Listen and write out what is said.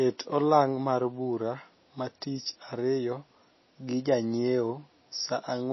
ket olang mar bura ma atich ariyo gi janyieo saa angwen